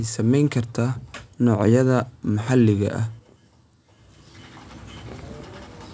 saameyn kartaa noocyada maxalliga ah.